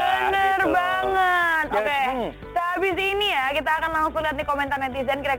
Bener gitu. banget. Ya, Oke. Okay. Hmm. Sehabis ini ya kita akan langsung lihat nih komentar netizen kira-kira